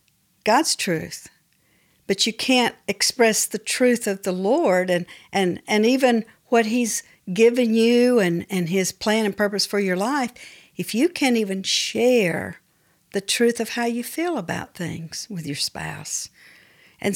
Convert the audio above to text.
God's truth. But you can't express the truth of the Lord and, and, and even what He's given you and, and His plan and purpose for your life, if you can't even share the truth of how you feel about things with your spouse. And